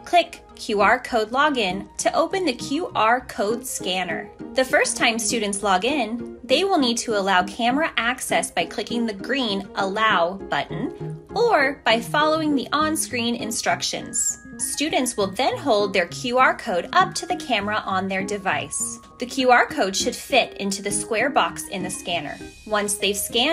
Click QR Code Login to open the QR Code Scanner. The first time students log in, they will need to allow camera access by clicking the green Allow button or by following the on screen instructions. Students will then hold their QR code up to the camera on their device. The QR code should fit into the square box in the scanner. Once they've scanned